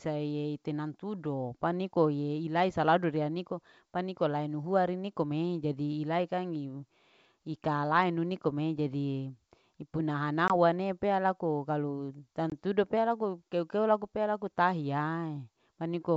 itenan tudo, panikoe ilai salado. ria niko paniko lihai nuhua ri iniko me jadi ilai kang ikalain nikome jadiituna hanawa pea kalu tantudo pea ragu keu. keu ragu pea ragu utahiapaniko